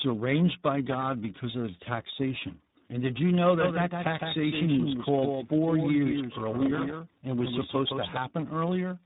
arranged by God because of the taxation. And did you know that that taxation was called four years earlier and was supposed to happen earlier,